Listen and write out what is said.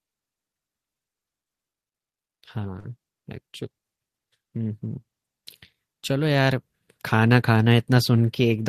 हाँ एक्चुअल हम्म हम्म। चलो यार खाना खाना इतना सुन के एकदम